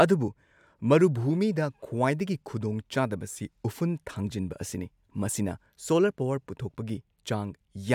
ꯑꯗꯨꯕꯨ ꯃꯔꯨꯚꯨꯃꯤꯗ ꯈ꯭ꯋꯥꯏꯗꯒꯤ ꯈꯨꯗꯣꯡ ꯆꯥꯗꯕꯁꯤ ꯎꯐꯨꯟ ꯊꯥꯡꯖꯤꯟꯕ ꯑꯁꯤꯅꯤ, ꯃꯁꯤꯅ ꯁꯣꯂꯔ ꯄꯥꯋꯔ ꯄꯨꯊꯣꯛꯄꯒꯤ ꯆꯥꯡ